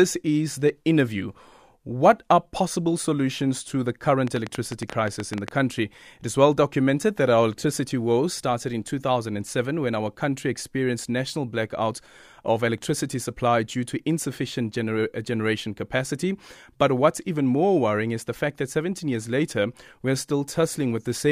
this is the interview. What are possible solutions to the current electricity crisis in the country? It is well documented that our electricity woes started in 2007 when our country experienced national blackouts of electricity supply due to insufficient gener- uh, generation capacity. But what's even more worrying is the fact that 17 years later, we're still tussling with the same